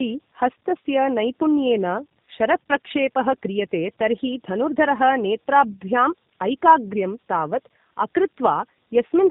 हस्तस्य नैपुण्येन शरप्रक्षेपः क्रियते तर्हि धनुर्धरः नेत्राभ्याम् ऐकाग्र्यम् तावत् अकृत्वा यस्मिन्